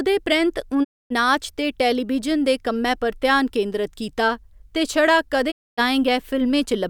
ओह्‌‌‌दे परैंत्त नाच ते टेलीविजन दे कम्मै पर ध्यान केंद्रत कीता, ते छड़ा कदें कदाएं गै फिल्में च